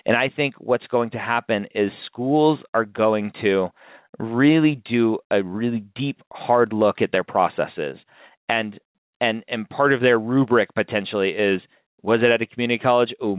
And I think what's going to happen is schools are going to really do a really deep, hard look at their processes. And and and part of their rubric potentially is was it at a community college? Oh,